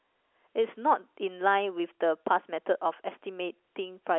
it's not in line with the past method of estimating